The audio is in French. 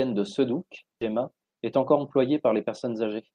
de Seddouk, l'Djemâa, est encore employée par les personnes âgées.